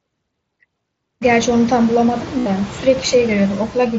gerçi onu tam bulamadım da sürekli şey görüyordum. Okula